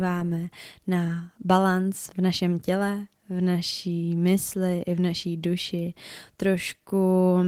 podíváme na balans v našem těle, v naší mysli i v naší duši. Trošku